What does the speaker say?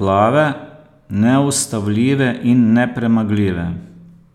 poplave, Neustavljive in nepremagljive.